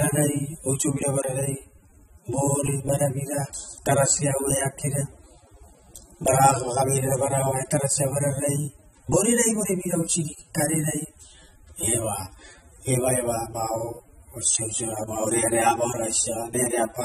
vararai oisio vira vavarai vore varavira tatasia auuere eakere au varo gagaveirara ra vararore tatasia varerai, varerai aia vore vira karesia oisiri eva, eva iava vao rearea oisiosa